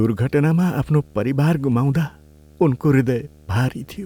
दुर्घटनामा आफ्नो परिवार गुमाउँदा उनको हृदय भारी थियो।